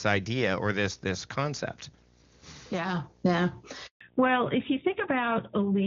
idea or this this concept. Yeah, yeah. Well, if you think about a